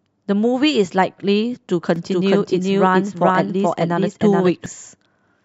the movie is likely to continue its run for at least another two weeks